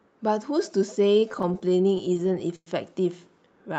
but who's to say complaining isn't effective